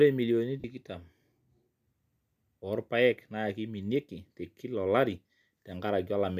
imilioni tikitam oolapek naa keiminieki te kila olari te nkaraki olameyu